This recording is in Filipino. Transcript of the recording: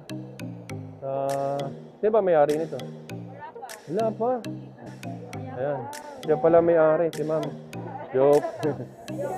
Sa... di may-ari nito? Wala pa. Wala pa. Ayan. Siya pala may-ari, si ma'am. Joke.